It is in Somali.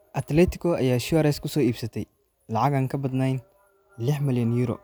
Atletico ayaa Suarez ku soo iibsatay lacag aan ka badnayn lix milyan euro.